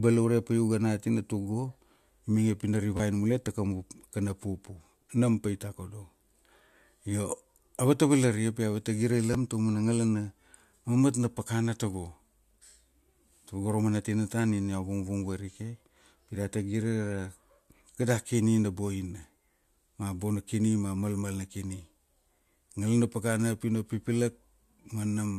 balaureure pa u ga natina tuk go, mainge pina rivain mule ta kainu u, kana pupu. Nam pai takodo. Io avata valaria pi avata gireilam taumana ngalana, mamat na pakana tago, tago raumana tinata nina iau vungvung varike pi data gire kada kini na boina ma boina kini ma malmal na kini. Ngalana pakana pi una pipilak ma nam